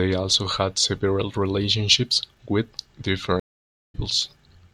They also had several relationships with different labels.